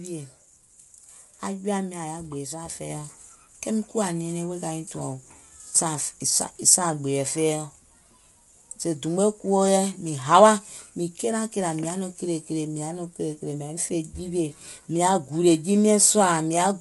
jiwiè, aŋ jɔ̀àim nyàŋ yaà gbèè sùà fɛiɔ̀, kèèim kuwa nɛɛnɛŋ wèè ka nyiŋ tùàŋ sààŋ sààŋ sààŋ gbèe fɛiɔ̀, sèè dùùm mɔɛ kuwo yɛi mìŋ hawà, mìŋ kilakìlà, mìŋ yaà nɔŋ kilèkìlè mìŋ yaà nɔŋ kìlèkìlè mìŋ yaȧ nɔŋ kìlèkìlè miŋ fè jiwièè, mìŋ yaà gùlìè jii miɛ̀ŋ sùà, mìŋ yaà